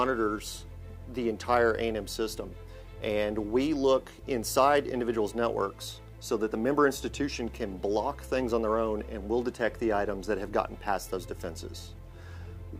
monitors the entire A&M system. And we look inside individuals' networks so that the member institution can block things on their own and will detect the items that have gotten past those defenses.